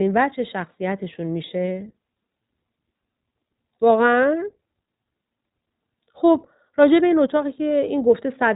وچه شخصیتشون میشه؟ واقعا؟ خب راجع به این اتاقی که این گفته صد